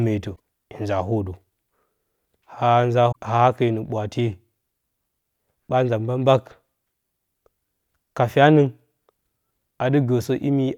meetə, hye nza hwodəw, ahaa nza a hakenə ɓwatiye ɓa nza mbak mbak ka fyanəng ardɨ gəsə imi